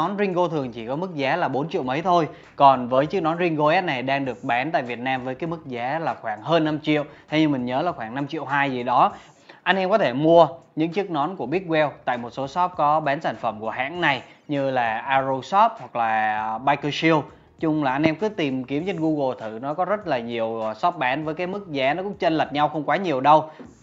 nón Ringo thường chỉ có mức giá là 4 triệu mấy thôi còn với chiếc nón Ringo S này đang được bán tại Việt Nam với cái mức giá là khoảng hơn 5 triệu theo như mình nhớ là khoảng 5 triệu 2 gì đó anh em có thể mua những chiếc nón của Bigwell tại một số shop có bán sản phẩm của hãng này như là Aero Shop hoặc là Biker Shield chung là anh em cứ tìm kiếm trên Google thử nó có rất là nhiều ờ, shop bán với cái mức giá nó cũng chênh lệch nhau không quá nhiều đâu